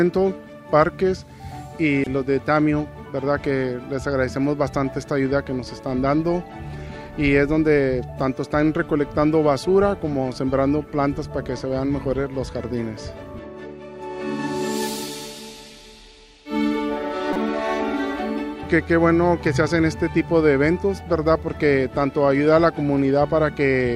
Environmental, parques y los de Tamio, ¿verdad? Que les agradecemos bastante esta ayuda que nos están dando. Y es donde tanto están recolectando basura como sembrando plantas para que se vean mejores los jardines. qué bueno que se hacen este tipo de eventos, ¿verdad? Porque tanto ayuda a la comunidad para que